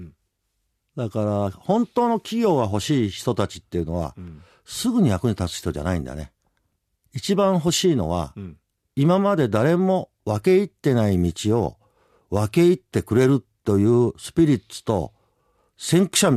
ん、だから、本当の企業が欲しい人たちっていうのは、うん、すぐに役に立つ人じゃないんだね。一番欲しいのは、うん、今まで誰も分け入ってない道を分け入ってくれるというスピリッツと、先駆者み